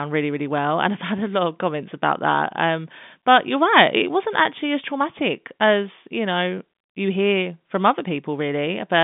really, really well, and I've had a lot of comments about that. Um, but you're right; it wasn't actually as traumatic as you know you hear from other people really but